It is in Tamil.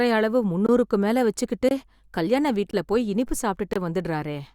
அளவு முந்நூறுக்கு மேல வெச்சுக்கிட்டு, கல்யாண வீட்ல போய் இனிப்பு சாப்ட்டுட்டு வந்துடுறாரே...